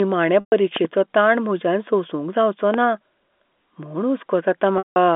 निमाणें परिक्षेचो ताण म्हज्यान सोसूंक जावचो ना म्हूण हुस्को जाता म्हाका.